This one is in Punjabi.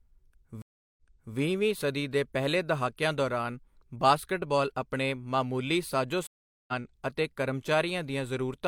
ਵੀਹਵੀਂ ਸਦੀ ਦੇ ਪਹਿਲੇ ਦਹਾਕਿਆਂ ਦੌਰਾਨ, ਬਾਸਕਟਬਾਲ ਆਪਣੇ ਮਾਮੂਲੀ ਸਾਜ਼ੋ ਸਮਾਨ ਅਤੇ ਕਰਮਚਾਰੀਆਂ ਦੀਆਂ ਜ਼ਰੂਰਤਾਂ